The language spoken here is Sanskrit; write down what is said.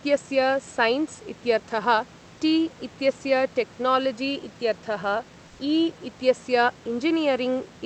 इत्यस्य सैन्स् इत्यर्थः टि इत्यस्य टेक्नोलजि इत्यर्थः इ इत्यस्य इञ्जिनियरिङ्ग्